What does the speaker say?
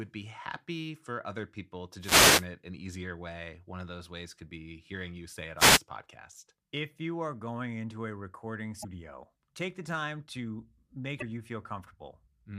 would be happy for other people to just learn it an easier way. One of those ways could be hearing you say it on this podcast. If you are going into a recording studio, take the time to make you feel comfortable